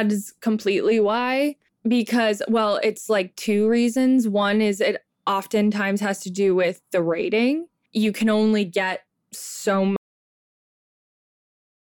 is completely why because well, it's like two reasons. One is it oftentimes has to do with the rating you can only get so mm.